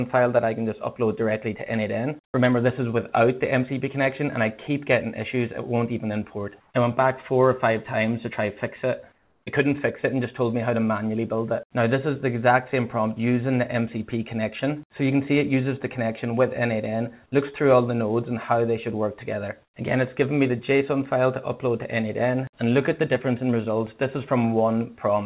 file that I can just upload directly to N8N. Remember, this is without the MCP connection and I keep getting issues. It won't even import. I went back four or five times to try fix it it couldn't fix it and just told me how to manually build it. Now this is the exact same prompt using the MCP connection. So you can see it uses the connection with N8N, looks through all the nodes and how they should work together. Again, it's given me the JSON file to upload to N8N and look at the difference in results. This is from one prompt.